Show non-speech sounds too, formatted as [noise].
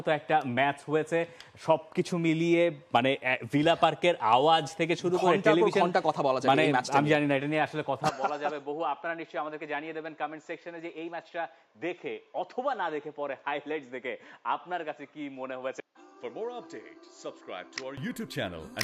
মতো একটা ম্যাচ হয়েছে সব কিছু মিলিয়ে মানে ভিলা পার্কের আওয়াজ থেকে শুরু করে টেলিভিশন কথা বলা যাবে মানে আমি জানি না এটা নিয়ে আসলে কথা বলা যাবে [laughs] বহু আপনারা নিশ্চয়ই আমাদেরকে জানিয়ে দেবেন কমেন্ট সেকশনে যে এই ম্যাচটা দেখে অথবা না দেখে পরে হাইলাইটস দেখে আপনার কাছে কি মনে হয়েছে for more update subscribe to our YouTube channel and